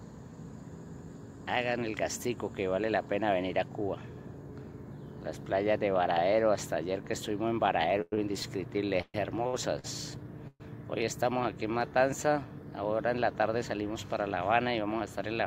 Hagan el gastico que vale la pena venir a Cuba. Las playas de Varadero, hasta ayer que estuvimos en Varadero, indescriptibles, hermosas. Hoy estamos aquí en Matanza, ahora en la tarde salimos para La Habana y vamos a estar en La